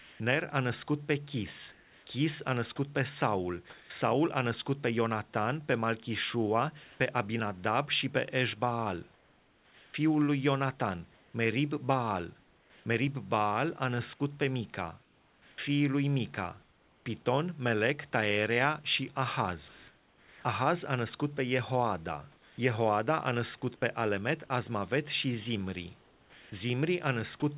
Ner a născut pe Chis, Chis a născut pe Saul, Saul a născut pe Ionatan, pe Malchișua, pe Abinadab și pe Eșbaal. Fiul lui Ionatan, Merib Baal. Merib Baal a născut pe Mica, fiii lui Mica, Piton, Melec, Taerea și Ahaz. Ahaz a născut pe Jehoada, Jehoada a născut pe Alemet, Azmavet și Zimri. Zimri a născut